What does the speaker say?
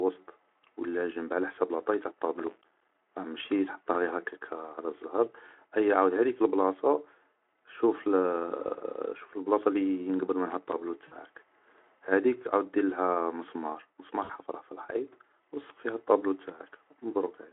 الوسط ولا الجنب, على حساب لا طاي تاع الطابلو, فاهم ماشي تحطه غي هاكك على الزهر, أيا عاود هاديك لبلاصة, شوف لبلاصة لي ينقبض منها الطابلو تاعك, هديك عاود ديرلها مسمار, مسمار حفره في الحيط و لسق فيها الطابلو تاعك, مبروك عليك